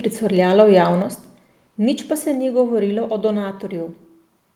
pricurljalo v javnost, nič pa se ni govorilo o donatorju.